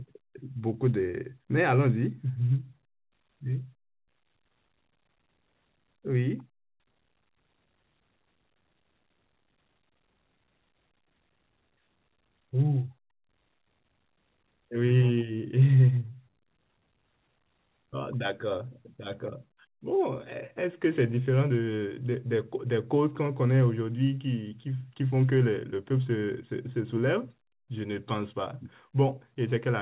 beaucoup de... Mais allons-y. Oui. Oui. Ouh. Oui. Ah, d'accord, d'accord. Bon, e- est-ce que c'est différent de, de- des co- des causes qu'on connaît aujourd'hui qui, qui, qui font que le, le peuple se, se, se soulève? Je ne pense pas. Bon, et c'est que la